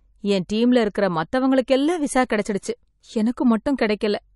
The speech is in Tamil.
என் டீம்ல இருக்கற மத்தவங்களுக்கெல்லாம் விசா கிடைச்சிடுச்சு. எனக்கு மட்டும் கிடைக்கல.